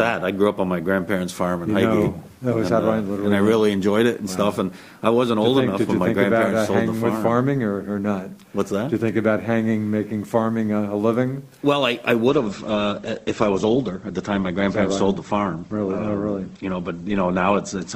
sad. I grew up on my grandparents' farm in You Highgate. Oh, that was and, uh, on And I really enjoyed it and stuff, and I wasn't old think- enough when my grandparents sold Did you the think about uh, hanging with farm. farming or, or not? What's that? Do you think about hanging, making farming a a living? Well, I, I would have, uh, if I was older, at the time my grandparents right? sold the farm. Really? Oh, really? Um, you know, but, you know, now it's, it's